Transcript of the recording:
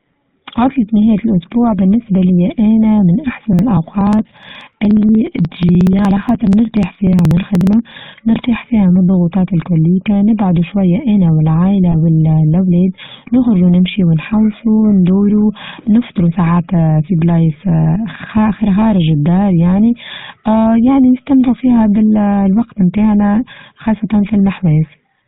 عطلة نهاية الأسبوع بالنسبة ليا أنا من أحسن الاوقات الي تچى على خاطر نرتاح فيها من الخدمة نرتاح فيها من ضغوطات الكليكا نبعدوا شوية أنا والعايلة وال-الأولاد نخرجوا نمشيوا نحوصوا وندورو نفطروا ساعات في بلايس خارچ الدار يعني آآ يعني نستمتعوا فيها بالوقت بتاعنا خاصة في المحواز.